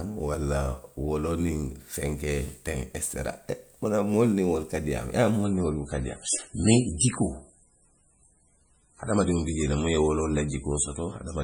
walla woloo niŋ fenkee, tew ekiseteeraa. munaŋ moolu niŋ wolu ka diyaamu le. Ye a loŋ moolu niŋ wolu buka diyaamu. Mee i jikoo hadamadiŋo ye woloo la jikoo soto le. hadamadiŋo